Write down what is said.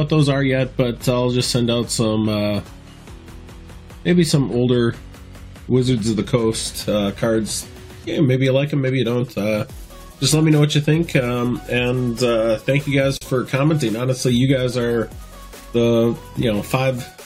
what those are yet, but I'll just send out some, uh, maybe some older Wizards of the Coast uh, cards. Yeah, maybe you like them, maybe you don't. Uh, just let me know what you think, um, and uh, thank you guys for commenting. Honestly, you guys are the, you know, five,